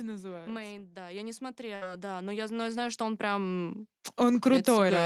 называется? Мейд, да. Я не смотрела, да. Но я, но я знаю, что он прям он крутой,